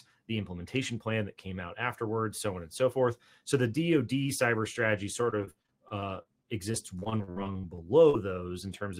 the implementation plan that came out afterwards, so on and so forth. So the DoD cyber strategy sort of uh, exists one rung below those in terms